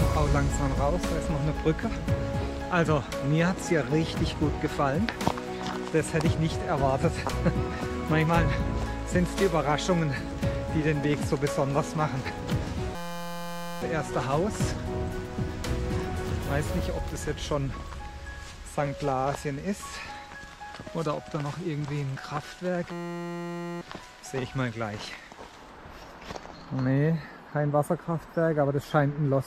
auch langsam raus. Da ist noch eine Brücke. Also, mir hat es hier richtig gut gefallen. Das hätte ich nicht erwartet. Manchmal sind es die Überraschungen, die den Weg so besonders machen. erste Haus. Weiß nicht, ob das jetzt schon St. Glasien ist oder ob da noch irgendwie ein Kraftwerk Das sehe ich mal gleich. Nee, kein Wasserkraftwerk, aber das scheint ein Lost